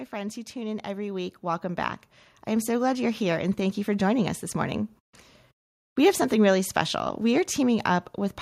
friends who tune in every week, welcome back. I am so glad you're here and thank you for joining us this morning. We have something really special. We are teaming up with